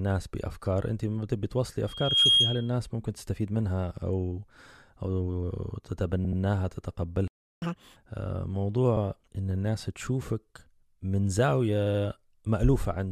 الناس بافكار انت بتبي توصلي افكار تشوفي هل الناس ممكن تستفيد منها او او تتبناها تتقبلها أه، موضوع ان الناس تشوفك من زاويه مألوفة